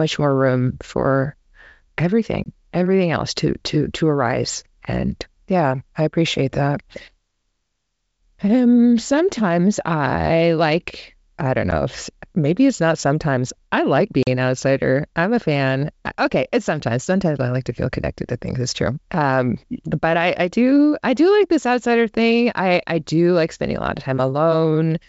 much more room for everything, everything else to to to arise. And yeah, I appreciate that. Um, sometimes I like I don't know if maybe it's not sometimes. I like being an outsider. I'm a fan. Okay, it's sometimes. Sometimes I like to feel connected to things. It's true. Um, but I, I do I do like this outsider thing. I I do like spending a lot of time alone.